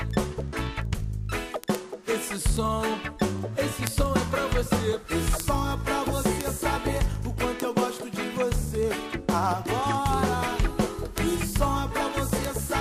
Esse som, esse som é pra você. Esse som é pra você saber o quanto eu gosto de você. Agora, esse som é pra você